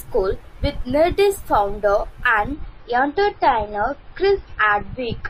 school with Nerdist founder and entertainer Chris Hardwick.